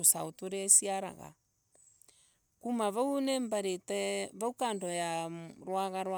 tuvau turia isiaraga. Kima vau vau kando ya rwaga